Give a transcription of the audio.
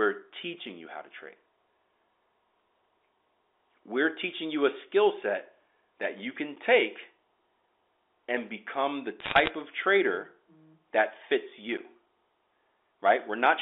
We're teaching you how to trade. We're teaching you a skill set that you can take and become the type of trader that fits you. Right? We're not